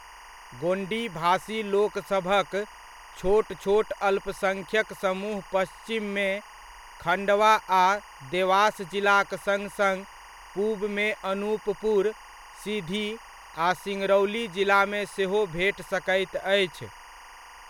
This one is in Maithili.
गोण्डी भाषी लोक सभक छोट छोट अल्पसङ्ख्यक समूह पश्चिममे खण्डवा आ देवास जिलाक सङ्ग सङ्ग पूबमे अनुपपुर, सीधी, आ सिङ्गरौली जिलामे सेहो भेट सकैत अछि।